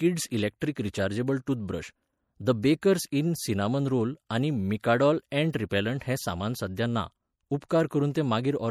kids electric rechargeable toothbrush, the baker's dozen cinnamon roll आनी Mikados ant repellent हें सामान सध्या ना, उपकार करून ते मागीर